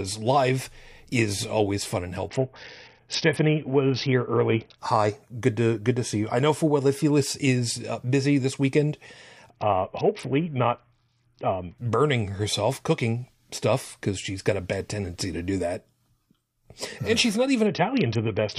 live is always fun and helpful. Stephanie was here early. Hi, good to good to see you. I know for Fuelifilus is uh, busy this weekend. Uh, hopefully, not um, burning herself cooking stuff because she's got a bad tendency to do that. And she's not even Italian to the best